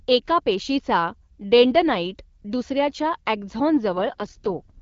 एका पेशीचा डेन्डनाईट दुसऱ्याच्या ॲक्झॉन जवळ असतो.